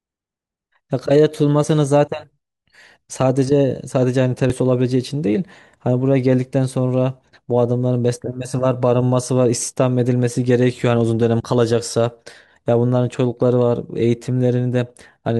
Ya kayda tutulmasını zaten Sadece sadece hani terörist olabileceği için değil. Hani buraya geldikten sonra bu adamların beslenmesi var, barınması var, istihdam edilmesi gerekiyor hani uzun dönem kalacaksa. Ya bunların çocukları var, eğitimlerini de hani